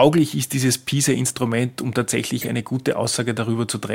tauglich ist dieses PISA-Instrument, um tatsächlich eine gute Aussage darüber zu treffen,